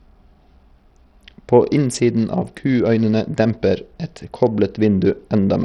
På innsiden av kuøynene demper et koblet vindu enda